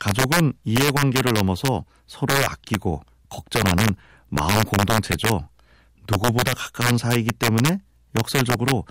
가족은 이해관계를 넘어서 서로를 아끼고 걱정하는 마음 공동체죠. 누구보다 가까운 사이이기 때문에 역설적으로